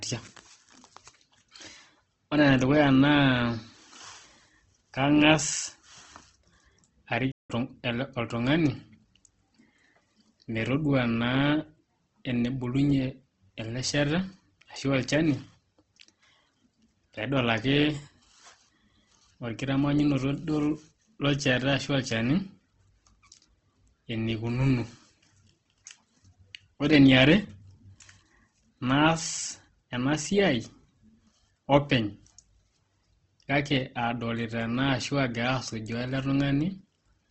Ore enedukuya kangas arik oltungani metodua naa nebulunyi ele shani peedol ake orkitamanyunoto lolchani ashua olchata, eneikukuno. Ore eniare naas ena siai openy kake aadolita ena ashua aagura asujas ele tungani